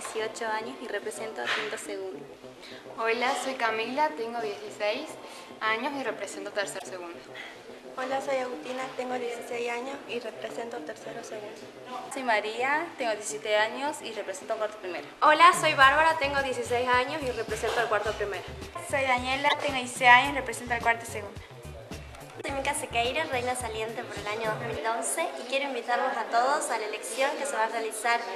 18 años y represento a quinto segundo. Hola, soy Camila, tengo 16 años y represento tercero segundo. Hola, soy Agustina, tengo 16 años y represento tercero segundo. Soy María, tengo 17 años y represento cuarto primero. Hola, soy Bárbara, tengo 16 años y represento al cuarto primero. Soy Daniela, tengo 16 años y represento al cuarto segundo. Soy Mica Sequeira, reina saliente por el año 2011 y quiero invitarlos a todos a la elección que se va a realizar